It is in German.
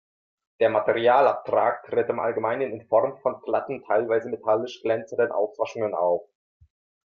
Der Materialabtrag tritt im Allgemeinen in Form von glatten, teilweise metallisch glänzenden Auswaschungen auf.